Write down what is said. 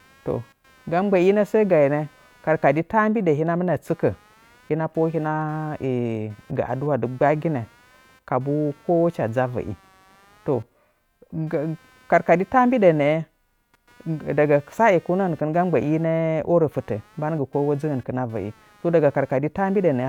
To ga mbə inə səə gainə, karkadi taa mbiɗə hinə a mɨnə tsikə hinəa pohə'ə hinəa gə adu'a dɨggba'aginə kabuu ko wo hɨcha dzuu a və'i. To ga karkadi taambiɗa nə'ə daga saekunan kagan mbə'inə orkɨn nda fɨtə mbangɨ ko wo dzɨn gənkɨn a və'i. To, daga karkadi tammbiɗə nə'ə